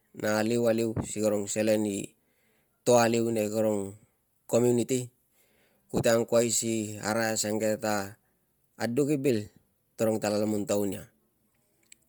na aliu aliu si karung selen i to aliu nei karung komuniti kute angkuai si arai asange ta aduk i bil tarung tala lomontaun ia.